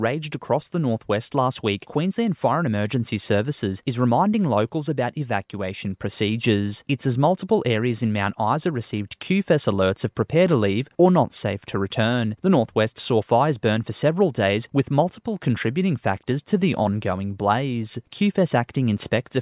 raged across the northwest last week, Queensland Fire and Emergency Services is reminding locals about evacuation procedures. It's as multiple areas in Mount Isa received QFES alerts of prepare to leave or not safe to return. The northwest saw fires burn for several days with multiple contributing factors to the ongoing blaze. QFES acting inspector